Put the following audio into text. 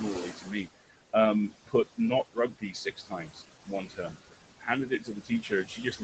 similarly to me um, put not rugby six times one term, handed it to the teacher, and she just looked at